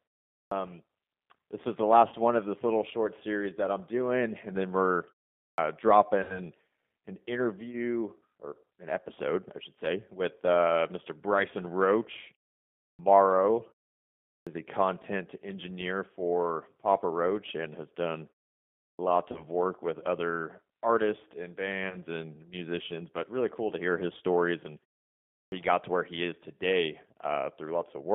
Um, this is the last one of this little short series that I'm doing, and then we're uh, dropping an interview or an episode, I should say, with uh, Mr. Bryson Roach tomorrow. is the content engineer for Papa Roach and has done lot work with other artists and bands and musicians, but really cool to hear his stories and how he got to where he is today uh, through lots of